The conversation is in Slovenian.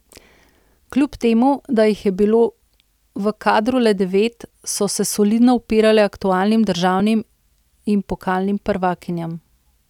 Kljub temu, da jih je bilo v kadru le devet, so se solidno upirale aktualnim državnim in pokalnim prvakinjam.